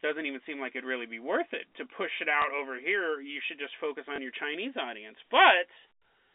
doesn't even seem like it'd really be worth it to push it out over here. You should just focus on your Chinese audience. But